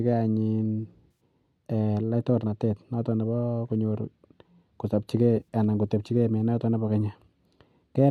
laiktornanetet notok nepo konyor kosapchigei anan kotepchigei menotok po keny,